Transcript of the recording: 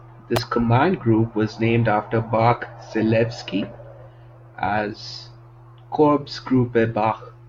This command group was named after Bach-Zelewski, as "Korpsgruppe Bach".